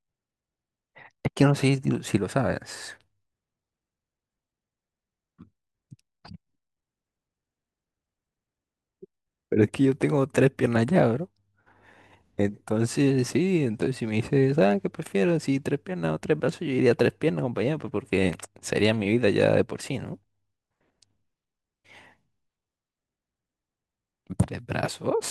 Es que no sé si si lo sabes. Pero es que yo tengo tres piernas ya, bro. Entonces, sí, entonces si me dices, ah, ¿qué prefiero? Si tres piernas o tres brazos, yo diría tres piernas, compañero, pues porque sería mi vida ya de por sí, ¿no? ¿Tres brazos?